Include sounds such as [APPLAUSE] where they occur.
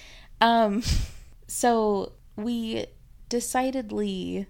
Um, [LAUGHS] so we decidedly